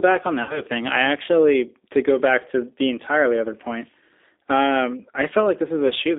back on the thing, I actually, to go back to the entirely other point, um, I felt like this is a shoe